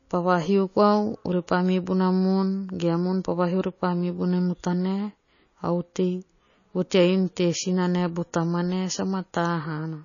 Pa vahio koau ore pa me bona moon. ge a moon pa vahio repa me bene mutanae a otei. vo tea inu te sinanae bo tamanae sa mataa haana.